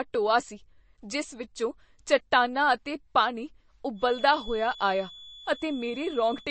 ਟੋਆ ਸੀ ਜਿਸ ਵਿੱਚੋਂ ਚਟਾਨਾਂ ਅਤੇ ਪਾਣੀ ਉਬਲਦਾ ਹੋਇਆ ਆਇਆ ਅਤੇ ਮੇਰੇ ਰੌਂਗਟੇ